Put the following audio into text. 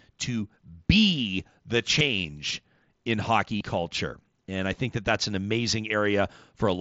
to be the change in hockey culture. And I think that that's an amazing area for a